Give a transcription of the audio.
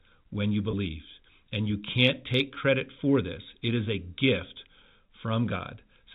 when you believed. And you can't take credit for this, it is a gift from God.